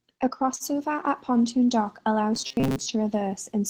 A crossover at Pontoon Dock allows trains to reverse in